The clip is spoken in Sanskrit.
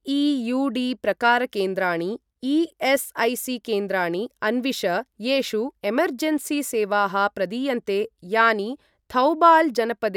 एम्.ई.यू.डी. प्रकारकेन्द्राणि ई.एस्.ऐ.सी.केन्द्राणि अन्विष येषु एमर्जेन्सी सेवाः प्रदीयन्ते यानि थौबाल् जनपदे